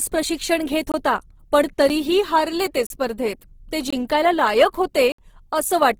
प्रशिक्षण घेत होता पण तरीही हारले ते स्पर्धेत. ते जिंकायला लायक होते असं वाटतं